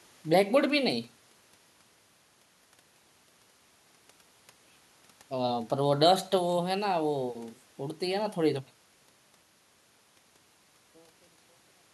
black board भी नहीं अ, पर वो डस्ट वो है ना वो उड़ती है ना थोड़ी थोड़ी तो फिर सोचने दो